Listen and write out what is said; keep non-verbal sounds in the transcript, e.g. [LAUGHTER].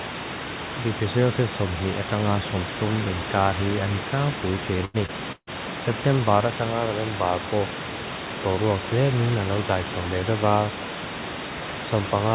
Dikrisiosit son ni atanga son tum inkar hi aniplang pui trena ne. [HESITATION] Septyam bara tanga raven barbo [HESITATION] boruak ke min alau daichang ledava. [HESITATION] Son panga